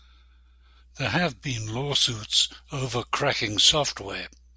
There have been lawsuits over cracking software.